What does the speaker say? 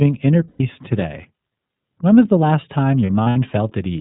inner peace today. When was the last time your mind felt at